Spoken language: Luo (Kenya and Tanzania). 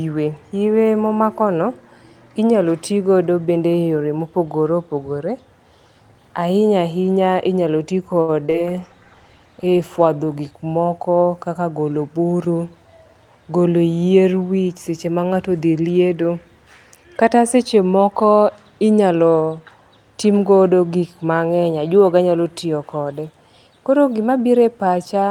iwe. Iwe momako inyalo ti go e yore mopogore opogore, Ahinya ahinya inyalo ti kode e fwadho gik moko kaka golo buru. Golo yier wich seche ma ng'ato odhi liedo. Kata seche moko inyalo timgodo gik mang'eny. Ajuoga nyalo tiyo kode. Koro gima biro e pacha